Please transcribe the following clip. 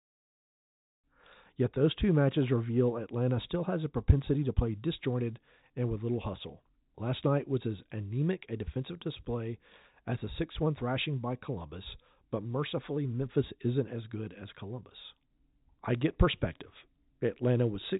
else to stay on track. Yet those two matches reveal Atlanta still has a propensity to play disjointed and with little hustle. Last night was as anemic a defensive display as the 6 1 thrashing by Columbus, but mercifully, Memphis isn't as good as Columbus. I get perspective. Atlanta was 60